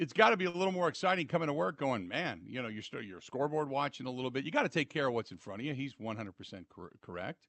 It's got to be a little more exciting coming to work, going, man. You know, you're still your scoreboard watching a little bit. You got to take care of what's in front of you. He's 100 percent correct,